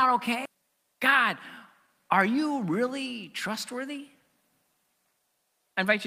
out okay? God, are you really trustworthy? I invite you